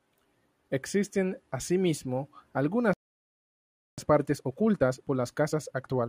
Existen, asimismo, algunas partes ocultas por las casas actuales.